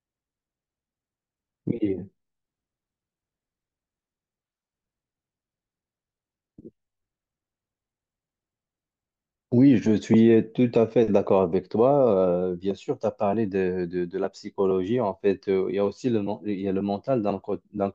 Oui. Oui, je suis tout à fait d'accord avec toi. Euh, bien sûr, tu as parlé de, de, de la psychologie. En fait, euh, il y a aussi le, men- il y a le mental d'un co- d'un